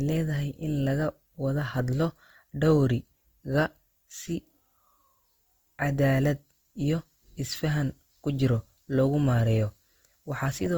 leedahay in laga wada hadlo dowry-ga si cadaalad iyo isfaham ku jiro loogu maareeyo. Waxaa sidoo